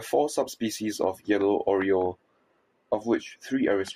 four subspecies of yellow oriole, of which three are restricted